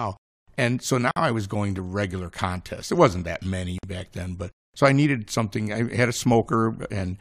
And so now I was going to regular contests. It wasn't that many back then, but so I needed something. I had a smoker and